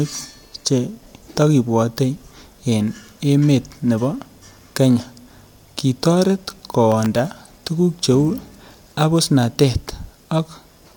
chetokibwote en emet ne bo kenya kitoret koonda tukuk cheu abusnatet ak